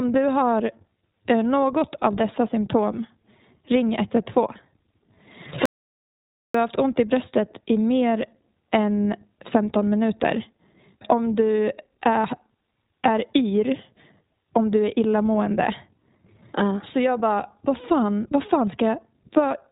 om du har eh, något av dessa symptom, ring 112. Och har haft ont i bröstet i mer än 15 minuter, om du är, är yr om du är illamående. Uh. Så jag bara, vad fan, vad fan ska jag... Okej,